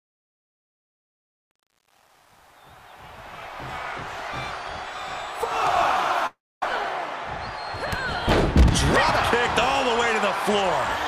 drop kicked all the way to the floor.